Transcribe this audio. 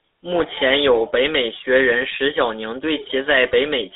目前有北美学人石晓宁对其在北美